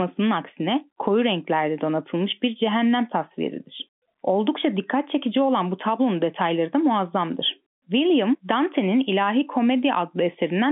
temasının aksine koyu renklerle donatılmış bir cehennem tasviridir. Oldukça dikkat çekici olan bu tablonun detayları da muazzamdır. William, Dante'nin İlahi Komedi adlı eserinden